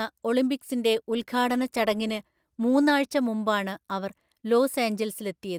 ഒളിമ്പിക്‌സിന്റെ ഉദ്ഘാടന ചടങ്ങിന് മൂന്നാഴ്ച മുമ്പാണ് അവർ ലോസ് ഏഞ്ചൽസിലെത്തിയത്.